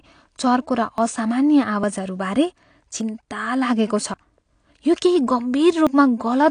चर्को र असामान्य आवाजहरू बारे चिन्ता लागेको छ, यो केही गम्भीर रूपमा गलत